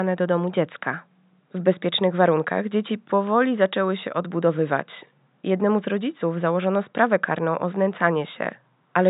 do domu dziecka. W bezpiecznych warunkach dzieci powoli zaczęły się odbudowywać. Jednemu z rodziców założono sprawę karną o znęcanie się, ale